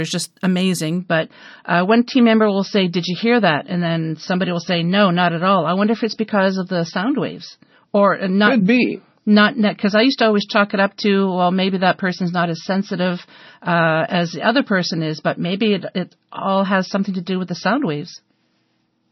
is just amazing, but uh, one team member will say, Did you hear that? And then somebody will say, No, not at all. I wonder if it's because of the sound waves or uh, not. Could be. Not because I used to always chalk it up to, well, maybe that person's not as sensitive uh, as the other person is, but maybe it, it all has something to do with the sound waves.